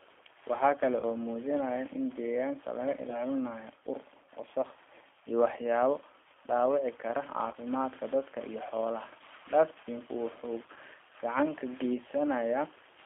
Waxa kale oo uu muujinayaa in deegaanka laga ilaalinayo ur, wasakh iyo waxyaabo dhaawici kara caafimaadka dadka iyo xoolaha. Dustbin ku wuxuu gacan ka geysanayaa